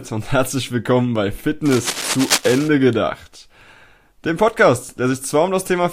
und herzlich willkommen bei Fitness zu Ende gedacht. Dem Podcast, der sich zwar um das Thema